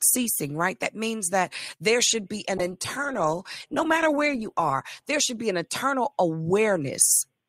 ceasing, right? That means that there should be an internal, no matter where you are, there should be an internal awareness